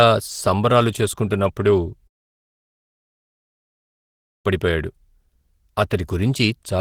సంబరాలు చేస్కుంటున్నప్పుడు పడిపోయాడు. అతడి గురించి